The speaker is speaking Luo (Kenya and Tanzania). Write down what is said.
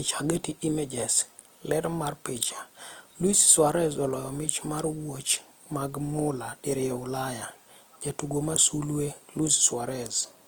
picha, Getty Images. Ler mar picha, Luis Suarez oloyo mich mar wuoch mag mula diriyo Ulaya. Jatugo masulwe: Luis Suarez.